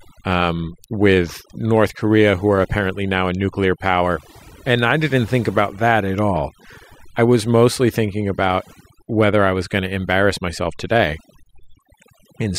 um, with North Korea, who are apparently now in nuclear power. And I didn't think about that at all. I was mostly thinking about whether I was going to embarrass myself today in